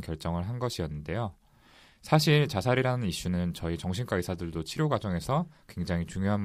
결정을 한 것이었는데요. 사실 자살이라는 이슈는 저희 정신과 의사들도 치료 과정에서 굉장히 중요한